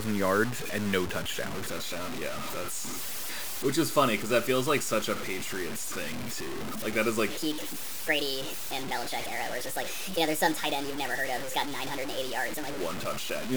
yards and no touchdown. No touchdown. Yeah, that's which is funny because that feels like such a Patriots thing too. Like that is like peak Brady and Belichick era where it's just like, you know, there's some tight end you've never heard of who's got 980 yards and like one touchdown, you